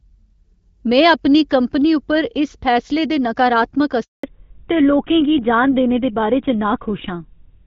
में अपनी कंपनी उप्पर इस फैसले दे नकारात्मक ते लोकें गी जान देने दे बारे च नाखुश आं।